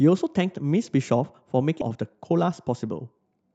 he also thanked Miss Bishop for making of the koalas possible